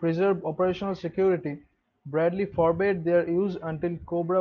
preserve operational security, Bradley forbade their use until Cobra